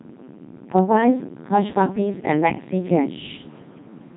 Popeyes Hush Puppies and Maxi Cash